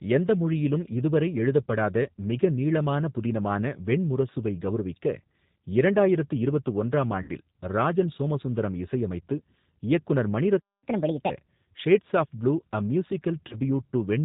எந்த மொழியிலும் இதுவரை எழுதப்படாத மிக நீளமான புதினமான வெண்முரசுவைக் கௌரவிக்க இரண்டாயிரத்து இருபத்து ஒன்றாம் ஆண்டில் ராஜன் சோமசுந்தரம் இசையமைத்து இயக்குநர் மணிரத்னம் வெளியிட்ட shades of blue a musical tribute to